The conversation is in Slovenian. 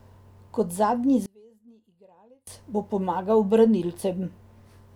Kot zadnji zvezni igralec bo pomagal branilcem.